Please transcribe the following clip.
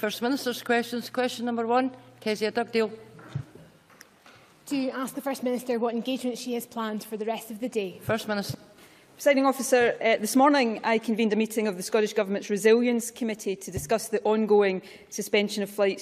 First Minister's questions. Question number one, Kezia Dugdale. To ask the First Minister what engagement she has planned for the rest of the day. First Minister. Presiding officer, uh, this morning I convened a meeting of the Scottish Government's Resilience Committee to discuss the ongoing suspension of flights